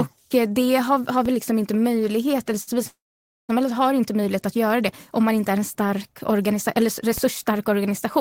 Och eh, det har, har, vi liksom inte möjlighet, eller civilsamhället har inte möjlighet att göra det om man inte är en stark organisa eller resursstark organisation.